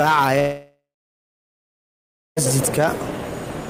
raacayaan masjidka